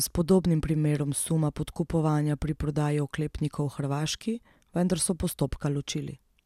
s podobnim primerom suma podkupovanja pri prodaji oklepnikov Hrvaški, vendar so postopka ločili.